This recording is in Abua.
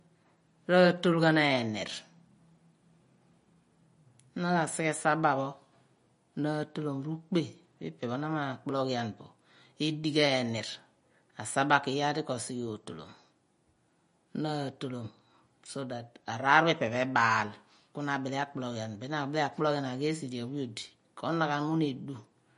ratolghan enir, ra sighe saba tolom irugbe i pepho na makpolo ghianbo edik eenir a saba ku kato lon so that arukpe ipepho eebal bina kpologhian ashi esi awey odi bin ko nahamon edughu